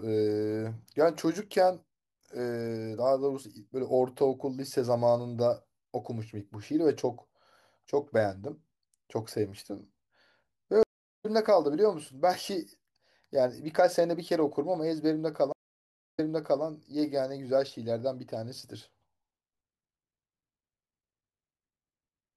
Ee, yani çocukken e, daha doğrusu böyle ortaokul, lise zamanında okumuştum ilk bu şiiri ve çok çok beğendim. Çok sevmiştim. Böyle ezberimde kaldı biliyor musun? Belki yani birkaç senede bir kere okurum ama ezberimde kalan yegane güzel şiirlerden bir tanesidir.